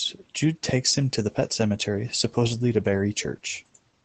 Jud takes him to the pet sematary, supposedly to bury Church.